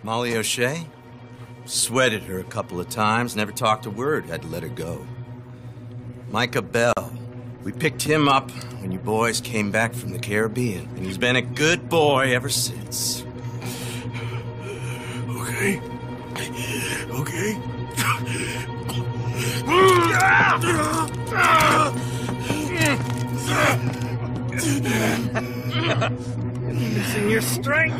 Molly O'Shea? Sweated her a couple of times, never talked a word, had to let her go. Micah Bell. We picked him up when you boys came back from the Caribbean, and he's been a good boy ever since. Okay. Okay. Missing your strength,